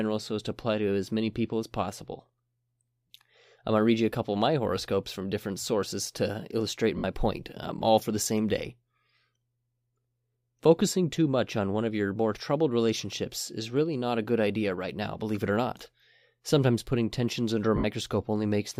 general so as to apply to as many people as possible. I'm going to read you a couple of my horoscopes from different sources to illustrate my point, um, all for the same day. Focusing too much on one of your more troubled relationships is really not a good idea right now, believe it or not. Sometimes putting tensions under a microscope only makes them